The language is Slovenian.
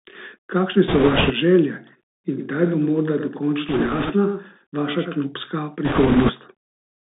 Kakšne so vaše želje in kdaj bo morda dokončno jasna vaša klubska prihodnost?